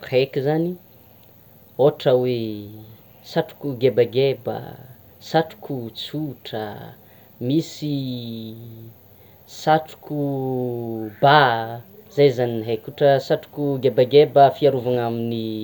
haiky zany misy gebageba, satroko tsotra, misy satroko ba zay zany ny haiko, ohatra satroko gebageba fiarovana amin'ny